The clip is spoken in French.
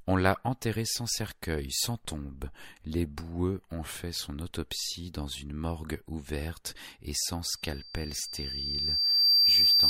On l'a enterré sans cercueil, sans tombe. Les boueux ont fait son autopsie dans une morgue ouverte et sans scalpel stérile, juste en